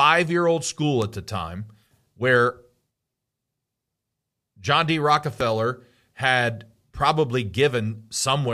five year old school at the time, where John D. Rockefeller had probably given somewhere